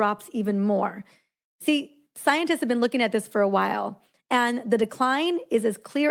drops even more. See, scientists have been looking at this for a while, and the decline is as clear